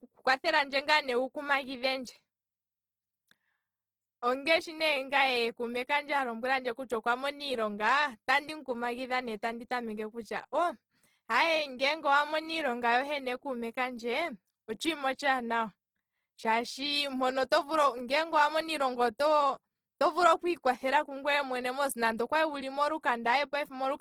kwa thelandje ngaa ne wuku magidhendje, ngaashi ngaye nge kuume kandje okwa mona iilonga, otandi tameke tandi mukumagidha tandi kutya oh ngeenge owa mona iilonga kuume kandje, otshiima otshaanawa, oto vulu okwiikwathela ngwee mwene mos nande okwali wuli molukanda, payife molukanda